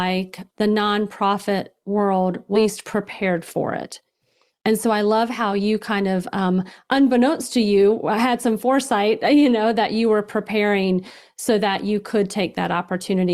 like the nonprofit world was least prepared for it. And so I love how you kind of, um, unbeknownst to you, had some foresight, you know, that you were preparing so that you could take that opportunity